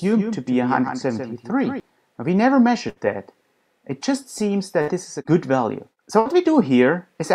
assumed to be 173. we never measured that. It just seems that this is a good value. So what we do here is